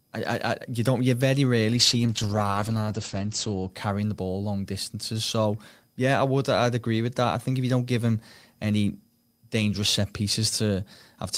I, I, I you don't, you very rarely see him driving our defence or carrying the ball long distances. So yeah, I would, I'd agree with that. I think if you don't give him any dangerous set pieces to have